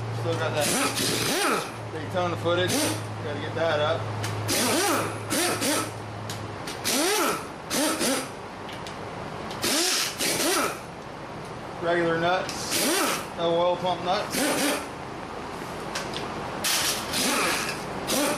Still got that big ton of footage. Gotta get that up. Regular nuts. No oil pump nuts.